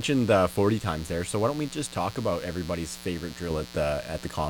mentioned the 40 times there, so why don't we just talk about everybody's favorite drill at the at the